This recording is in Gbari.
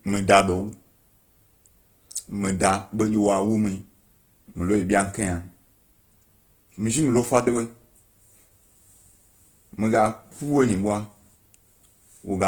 mi da ḃewu, mi da, ḃe ndye wa wu mi, mi lo yi ḃenkye ge yna, mi zhi mi lo fa dewoyi mi ga ku wo nyi ḃwa, wo ga